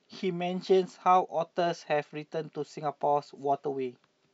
he mentions how otters have returned to Singapore's waterways